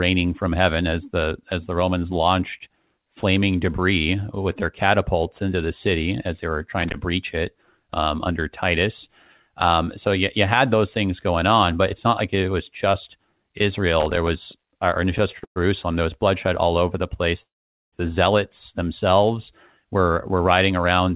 raining from heaven as the as the Romans launched flaming debris with their catapults into the city as they were trying to breach it um, under Titus. Um, so you, you had those things going on, but it's not like it was just Israel. There was, or just Jerusalem, there was bloodshed all over the place. The zealots themselves were were riding around